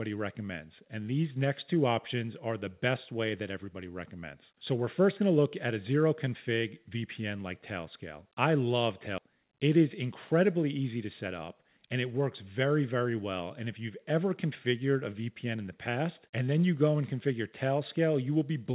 recommends, and these next two options are the best way that everybody recommends. So we're first going to look at a zero config VPN like Tailscale. I love Tailscale. It is incredibly easy to set up and it works very, very well. And if you've ever configured a VPN in the past and then you go and configure Tailscale, you will be